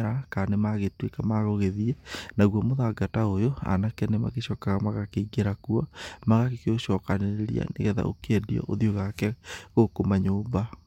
kana nĩ magĩtuĩka ma gũgĩthiĩ, naguo mũthanga ta ũyũ anake nĩ magĩcokaga magakĩingĩra kuo, magakĩũcokanĩrĩria nĩgetha ũkĩendio ũthiĩ ũgake gũkũ manyũmba.